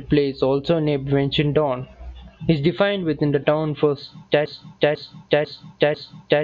place, also named Winchendon, is defined within the town for statistical